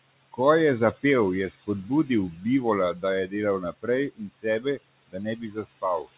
Ko je zapel, je spodbudil bivola, da je delal naprej, in sebe, da ne bi zaspal.